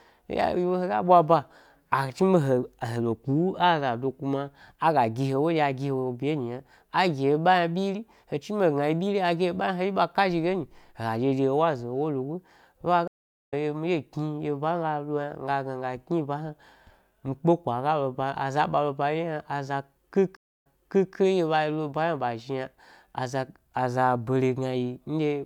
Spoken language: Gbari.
in ya yiwu hega ɓwa’ ba aga chni gna he he lo ku-a zado kuma aga gi ewo nɗye a gi he wo bye enyi ynam, a gi e yna byiri, he chni be hegna ɗye ɓyiri a gi he ɓyiri he zhi ba ka shi ge enyi hega ɗye ɗye ewo ze ewo lugoi, ko aga mi ɗye kni ɗye ba miga ho yna mi ga gna mi ga kni ba hna, mi kpeko aga lo ba aza ɓa lo ɗye yna, aza khikhi ɗye ɓa lo ba hna ɓa zhi yna, aza, aza bare gnayi nɗye